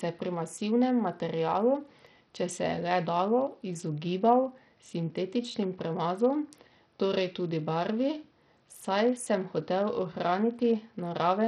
se pri masivnem materialu, če se je le dalo, izogibal sintetičnim premazom, torej tudi barvi, saj sem hotel ohraniti naraven